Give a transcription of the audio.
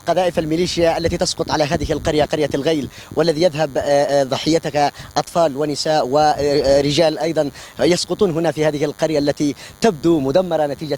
قذائف الميليشيا التي تسقط على هذه القرية قرية الغيل والذي يذهب آه، آه، ضحيتك أطفال ونساء ورجال أيضا يسقطون هنا في هذه القرية التي تبدو مدمرة نتيجة